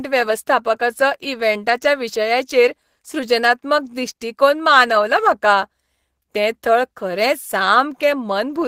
वेवस्थापकाचो इव्हेंटाच्या विशयाचेर सृजनात्मक दिश्टीकोन मानवलो म्हाका. तें थळ खरेंच सामकें मनभुलयणें